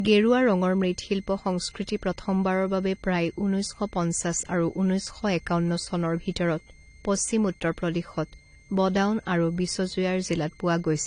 গেৰুৱা ৰঙৰ মৃৎশিল্প সংস্কৃতি প্ৰথমবাৰৰ বাবে প্ৰায় ঊনৈছ শ পঞ্চাছ আৰু ঊনৈছ শ একাৱন্ন চনৰ ভিতৰত, পশ্চিম উত্তৰ প্ৰদেশত, বদাউন আৰু বিচজুয়াৰ জিলাত পোৱা